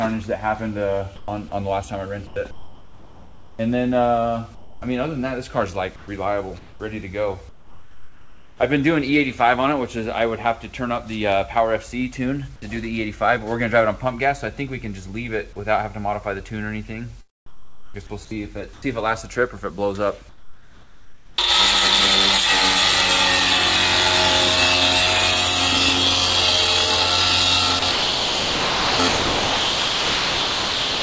carnage that happened uh, on, on the last time I rented it. And then, uh, I mean, other than that, this car's like reliable, ready to go. I've been doing E85 on it, which is I would have to turn up the uh, Power FC tune to do the E85, but we're gonna drive it on pump gas, so I think we can just leave it without having to modify the tune or anything. I guess we'll see if it see if it lasts the trip or if it blows up.